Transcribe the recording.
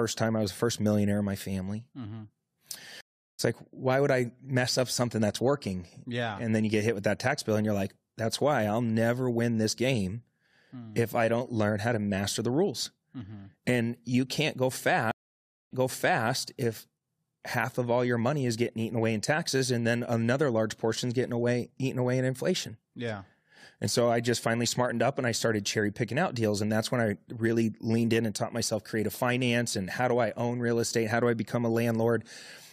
first time I was the first millionaire in my family. Mm-hmm. like why would I mess up something that's working? Yeah, and then you get hit with that tax bill and you're like, that's why I'll never win this game mm if I don't learn how to master the rules. Mm-hmm. And you can't go fast if half of all your money is getting eaten away in taxes and then another large portion is getting away eaten away in inflation yeah and so i just finally smartened up and i started cherry picking out deals and that's when i really leaned in and taught myself creative finance and how do i own real estate how do i become a landlord